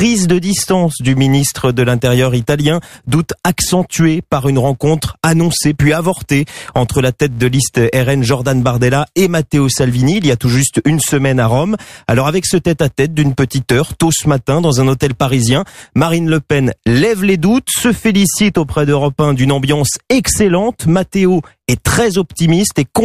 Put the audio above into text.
prise de distance du ministre de l'Intérieur italien, doute accentué par une rencontre annoncée puis avortée entre la tête de liste RN Jordan Bardella et Matteo Salvini il y a tout juste une semaine à Rome. Alors avec ce tête-à-tête d'une petite heure, tôt ce matin, dans un hôtel parisien, Marine Le Pen lève les doutes, se félicite auprès d'Europe 1 d'une ambiance excellente. Matteo est très optimiste et